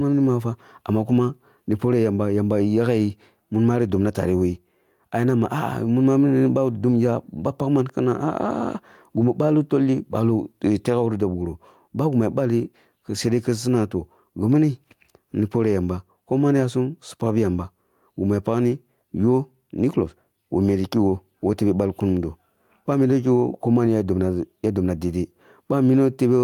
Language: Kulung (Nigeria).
mini mabafa amma kuma ni poreh yamba yaghe yi munmari boban tare wph yi ai aya ne ma mun mini na ba dnmjah ba pak man kinan ah ah ah kin nama gimi bahoh tolli teghewuro dob huroh ba gimi suya ɓalli saide kusu nama toh, gimmini ni poreh yamba, ko man yasum su pakbi yamba gimi suya pakni yoh nicholos wa meti kigho woh tebe gɓalkun mudo, ba medo kigho ko man ya pakna daidai ba mina tebe